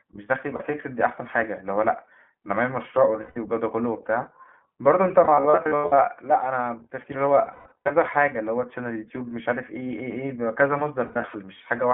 مش دخل يبقى فيكسد دي احسن حاجه اللي هو لا انا معايا مشروع اوريدي والجو ده كله وبتاع برضه انت مع الوقت اللي هو لا انا تفكيري اللي هو كذا حاجه اللي هو تشانل يوتيوب مش عارف ايه ايه ايه بيبقى كذا مصدر دخل مش حاجه